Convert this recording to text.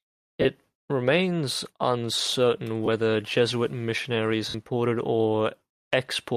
It remains uncertain whether Jesuit missionaries imported or exported